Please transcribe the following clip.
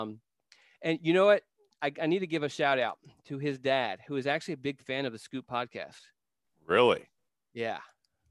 and you know what? I, I need to give a shout out to his dad, who is actually a big fan of the Scoop podcast. Really? Yeah.